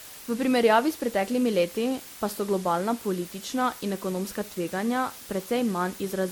V primerjavi s preteklimi leti pa so globalna politična in ekonomska tveganja precej manj